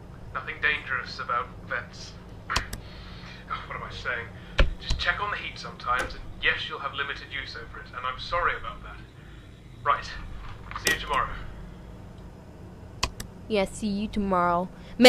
Nothing dangerous about vents. what am I saying? Just check on the heat sometimes, and yes, you'll have limited use over it, and I'm sorry about that. Right. See you tomorrow. Yeah, see you tomorrow.